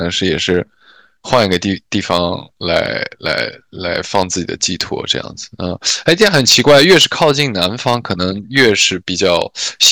能是也是换一个地地方来来来放自己的寄托这样子，嗯，哎，这样很奇怪，越是靠近南方，可能越是比较